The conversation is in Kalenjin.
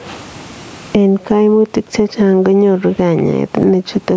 Eng kaimutik chechang konyoruu kanyaet nechutee